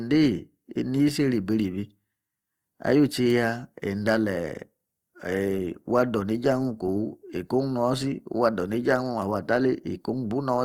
endei iniisi erebi erebi aw tseya ende aleyi wa dor nye jei a'angung kowo ekaon inoisii. wa dor nye jei a'angung afa ta lay. ekaon bu inoisii